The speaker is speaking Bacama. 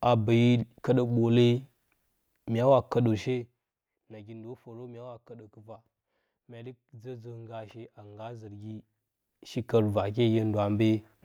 a bəyi kəɗə ɓəəle, myaawa kəɗəə she, nagi ndo fərə myaawa kəɗə kɨfaa, mya dɨ zə zəə ngaashi a ngaa zərgi ahi kər vakye yə ndwambe,